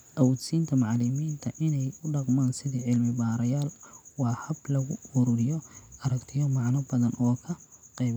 Awood-siinta macallimiinta inay u dhaqmaan sidii cilmi-baarayaal waa hab lagu ururiyo aragtiyo macno badan oo ka